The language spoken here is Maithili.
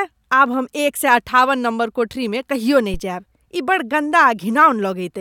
आब हम एक सए अठाबन नम्बर कोठरीमे कहियो नहि जायब। ई बड्ड गन्दा आ घिनाऔन लगैत